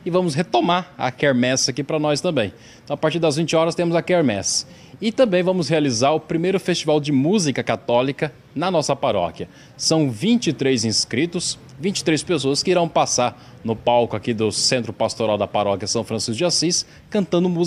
e vamos retomar a quermesse aqui para nós também. Então, a partir das 20 horas temos a quermesse. E também vamos realizar o primeiro festival de música católica na nossa paróquia. São 23 inscritos, 23 pessoas que irão passar no palco aqui do Centro Pastoral da Paróquia São Francisco de Assis, cantando